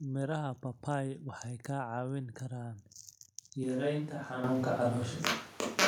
Miraha papai waxay caawin karaan yareynta xanuunka caloosha.